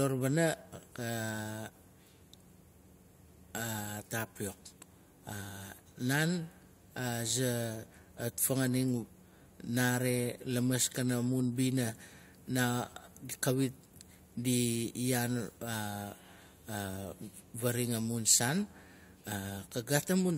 wana a tapiok. Naan aza. fangan lamaskana mun bina. kawit di yaan faraxaing amun saan.